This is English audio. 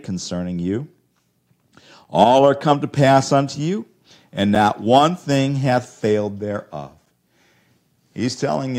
concerning you. All are come to pass unto you, and not one thing hath failed thereof. He's telling